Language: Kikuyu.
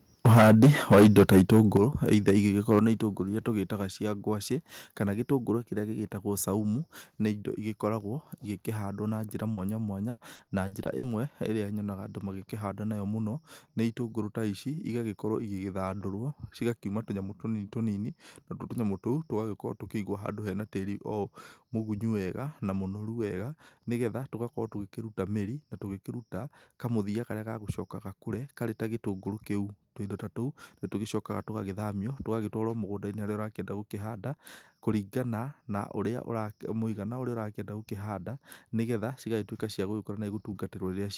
Ũhandi wa indo ta itũngũrũ either ingĩgĩkorwo nĩ itũngũrũ irĩa tũgĩtaga cia ngwacĩ kana gĩtũngũrũ kĩrĩa kĩngĩ gĩtagwo saumu, gĩkorgwo gĩkĩhandwo na njĩra mwanya mwanya na njĩra ĩmwe ĩrĩa nyonaga andũ magĩkĩhanda na yo mũno, nĩ itũngũrũ ta ici igakorwo igĩgĩthandũrwa cigakĩuma tũnyamũ tũnini tũnini na tuo tũnyamũ tũu tũgakorwo kũgĩkĩgwo handũ he na tĩĩri mũgunyu wega na mũnoru wega nĩgetha tũgakorwo tũgĩkĩruta mĩri na tũkĩruta kamũthia karĩa gagũcoka gakũre karĩ ta gĩtũngũrũ kĩu. Tũindo ta tũu nĩtuo tũcokaga tũgagĩthamio tũgatwarwo mũgũnda-inĩ harĩa ũrakĩenda gũkĩhanda kũringana na ũrĩa mũigana ũrĩa ũrakĩenda gũkĩhanda nĩgetha cigagĩtuĩka cia gũkũra na gũtungatĩrwo rĩrĩa